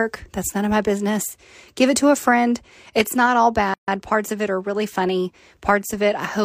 work. That's none of my business. Give it to a friend. It's not all bad. Parts of it are really funny. Parts of it, I hope,